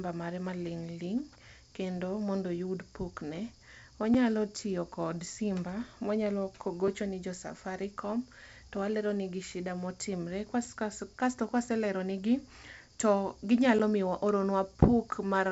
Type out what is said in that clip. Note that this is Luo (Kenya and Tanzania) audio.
mare maling' ling kendo mondo oyud pokne. Onyalo tiyo kod simba wanyalo gocho ne jo Safarikom to waleronegi sida motimre kas kaso kasto kwaseleronegi ginyalo miyowa oronwa puk mar